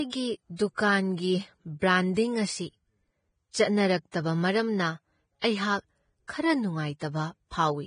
ꯗꯨꯀꯥꯟꯒꯤ ꯕ꯭ꯔꯥꯟꯗꯤꯡ ꯑꯁꯤ ꯆꯠꯅꯔꯛꯇꯕ ꯃꯔꯝꯅ ꯑꯩꯍꯥꯛ ꯈꯔ ꯅꯨꯡꯉꯥꯏꯇꯕ ꯐꯥꯎꯢ